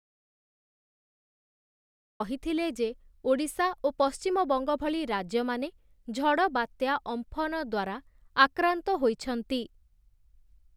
କହିଥିଲେ ଯେ ଓଡ଼ିଶା ଓ ପଶ୍ଚିମବଙ୍ଗ ଭଳି ରାଜ୍ୟମାନେ ଝଡ଼ବାତ୍ୟା ଅମ୍ଫନ ଦ୍ୱାରା ଆକ୍ରାନ୍ତ ହୋଇଛନ୍ତିା ।